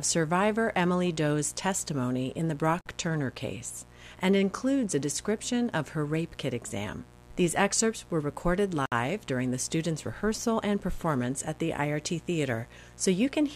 survivor Emily Doe's testimony in the Brock Turner case and includes a description of her rape kit exam. These excerpts were recorded live during the students' rehearsal and performance at the IRT Theater, so you can